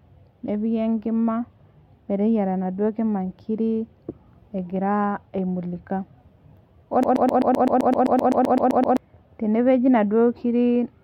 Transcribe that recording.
nepik enkima meteyiara enaduo kima inkiri egira aimulika. Ore tenepeji inaduo kiri